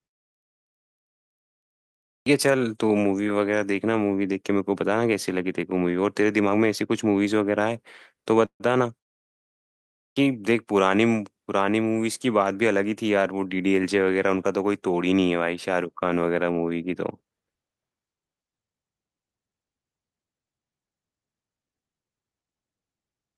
है चल तो मूवी वगैरह देखना मूवी देख के मेरे को बताना कैसी लगी तेरे को मूवी और तेरे दिमाग में ऐसी कुछ मूवीज वगैरह है तो बताना बाकी देख पुरानी पुरानी मूवीज की बात भी अलग ही थी यार वो डीडीएलजे वगैरह उनका तो कोई तोड़ ही नहीं है भाई शाहरुख खान वगैरह मूवी की तो